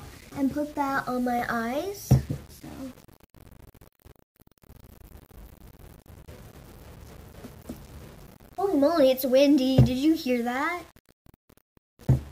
and put that on my eyes. So. Holy moly, it's windy. Did you hear that?